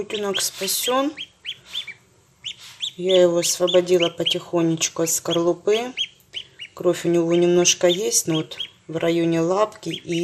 утюнок спасен. Я его освободила потихонечку от скорлупы. Кровь у него немножко есть, но вот в районе лапки и